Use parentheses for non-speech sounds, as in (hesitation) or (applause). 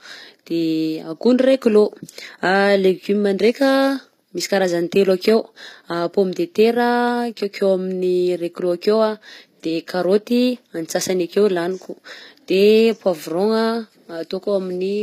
de akondro ray kilao, (hesitation) legume ndraika a, misy karazany telo akeo (hesitation) pomme de terra akekeo amy ray kilao akeo de carote atsany akeo laniko de poivre ataoko amin'ny le